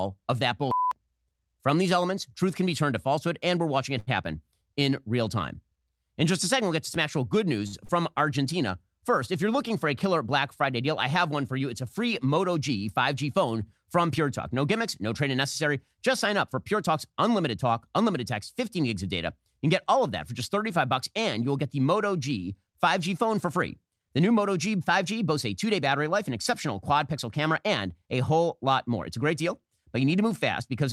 of that bull. From these elements, truth can be turned to falsehood, and we're watching it happen in real time. In just a second, we'll get to some actual good news from Argentina. First, if you're looking for a killer Black Friday deal, I have one for you. It's a free Moto G 5G phone from Pure Talk. No gimmicks, no training necessary. Just sign up for Pure Talk's unlimited talk, unlimited text, 15 gigs of data, and get all of that for just 35 bucks. And you'll get the Moto G 5G phone for free. The new Moto G 5G boasts a two day battery life, an exceptional quad pixel camera, and a whole lot more. It's a great deal, but you need to move fast because